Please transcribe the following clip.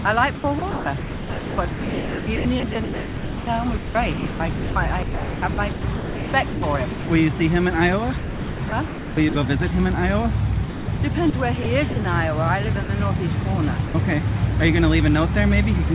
I like Paul Walker. I think what he did with the unions in this town was great. I took my I, have my respect for him. Will you see him in Iowa? Huh? Will you go visit him in Iowa? Depends where he is in Iowa. I live in the northeast corner. Okay. Are you going to leave a note there maybe? He can